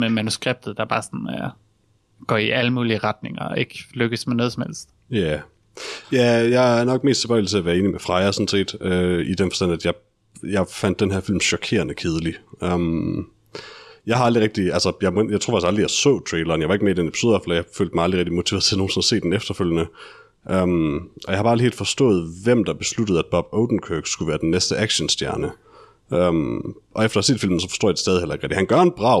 med manuskriptet, der bare sådan uh, går i alle mulige retninger, og ikke lykkes med noget som helst. Ja, yeah. yeah, jeg er nok mest tilbøjelig til at være enig med Freja sådan set, øh, i den forstand, at jeg, jeg fandt den her film chokerende kedelig. Um, jeg har aldrig rigtig, altså jeg, jeg tror faktisk aldrig, jeg så traileren, jeg var ikke med i den episode, for jeg følte mig aldrig rigtig motiveret til nogen nogensinde at se den efterfølgende. Um, og jeg har bare aldrig helt forstået, hvem der besluttede, at Bob Odenkirk skulle være den næste actionstjerne. Um, og efter at have set filmen, så forstår jeg det stadig heller ikke Han gør en brav